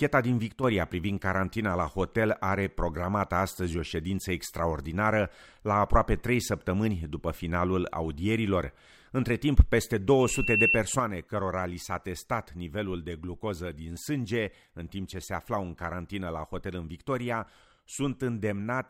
Ancheta din Victoria privind carantina la hotel are programată astăzi o ședință extraordinară la aproape trei săptămâni după finalul audierilor. Între timp, peste 200 de persoane cărora li s-a testat nivelul de glucoză din sânge în timp ce se aflau în carantină la hotel în Victoria sunt îndemnate